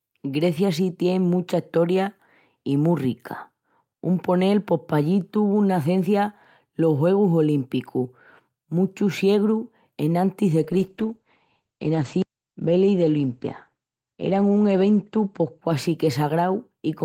Grecia sí que tien mucha Estoria i mu rica. Un ponel, pos pallí tuvun nacencia los Juegus Olímpicus, muchus siegrus enantis de Cristu, ena ciá, veleí, d'Olimpia. Eran un eventu pos quasi que sagrau i